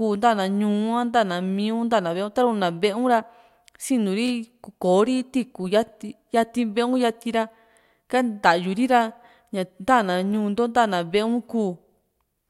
kuu a na ñuu a ntana miu ntana ta´ru na ve´e u´ra sinuri kò´o ri tiikú yati yati ve´e u yati ra ika ntayuri ra ña tana ñuu nto ntana ve´e u kuù